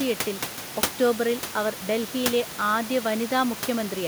ഒക്ടോബറിൽ അവർ ഡൽഹിയിലെ ആദ്യ വനിതാമുഖ്യമന്ത്രിായി.